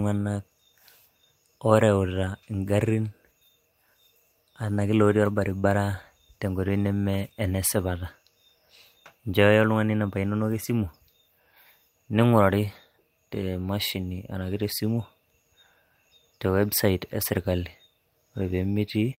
iltung`anak oorewuta ngarrin enake lotii olbaribara tenkoitoi neme enesipata, nchooyo oltung`ani nambai inonok esimu neing`urari temashini enake tesimu te website e sirkal ore pee mitii